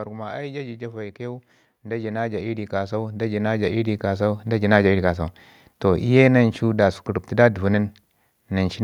gu ma ai ja cu ca vaikeu da cu na ja i rai kasau, da cu na ja i rai kasau, da cu na ja i rai kasau. Toh iyu ye nancu da səku rəptida dəvo nin nancu